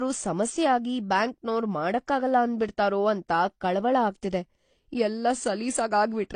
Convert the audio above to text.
ಸಮಸ್ಯೆ ಆಗಿ ಬ್ಯಾಂಕ್ನೋರು ಮಾಡಕ್ಕಾಗಲ್ಲ ಅಂದ್ಬಿಡ್ತಾರೋ‌ ಅಂತ ಕಳವಳ ಆಗ್ತಿದೆ, ಎಲ್ಲ ಸಲೀಸಾಗ್‌ ಆಗ್ಬಿಟ್ರೆ